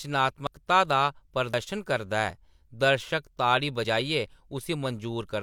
रचनात्मकता दा प्रदर्शन करदा ऐ, दर्शक ताड़ी बजाइयै उस्सी मंजूर